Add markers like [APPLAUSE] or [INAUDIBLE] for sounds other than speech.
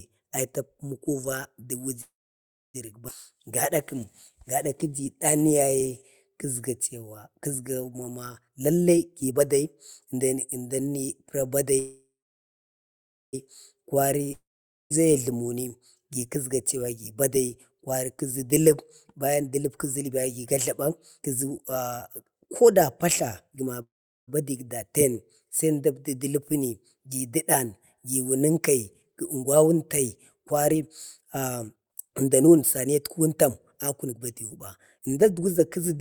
dəə wujərak gada kəm? gada kəji, idan yaye kəsga cewa mama lallai badai əndanni pəra badai. kwari fiʒa ua jləmuni gəə kəsga cewa ci badi kwari kəʒa dəlap bayan dələp kəʒəli dagi gajlabak ʒu [HESITATION] ko patla gənak badi daten sai əmda əbdu dələpəni, gi dədan, gi wunun kai, ungwawun tai? kwari [HESITATION] əndanuwun saniyatkun tam? akunuk badi ba. ʒnda dugu ʒa kəʒa